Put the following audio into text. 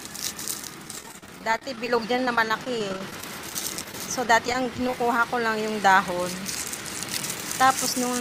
Dati bilog dyan na malaki eh. So, dati ang kinukuha ko lang yung dahon. Tapos, nung